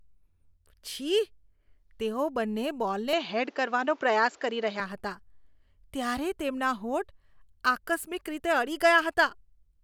છી! તેઓ બંને બોલને હેડ કરવાનો પ્રયાસ કરી રહ્યા હતા ત્યારે તેમના હોઠ આકસ્મિક રીતે અડી ગયા હતા.